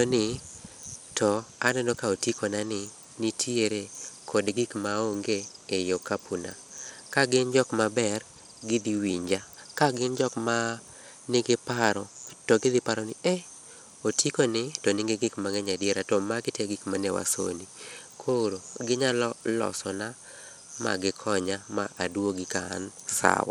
to aneno ka otikonani nitiere kod gik maonge ei okapuna. Kagin jokmaber to gidhi winja, to gin jokma nigi paro to gidhi paro ni otikoni to nigi gikmang'eny adiera to magi tegik manewasoni. Koro, ginyalo losona ma gikonya ma adwogi ka an sawa.